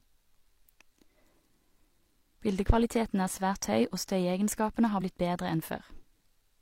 Bildekvaliteten er svært høy, og støyegenskapene har blitt bedre enn før.